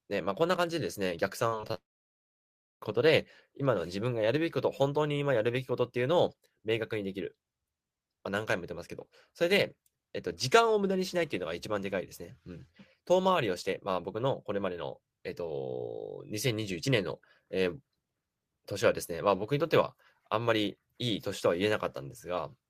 ね、まあ、こんな感じでですね、逆算を立くことで、今の自分がやるべきこと、本当に今やるべきことっていうのを明確にできる。まあ、何回も言ってますけど。それで、えっと、時間を無駄にしないっていうのが一番でかいですね。うん。遠回りをして、まあ、僕のこれまでの、えっと、2021年の、えー、年はですね、まあ、僕にとっては、あんまりいい年とは言えなかったんですが、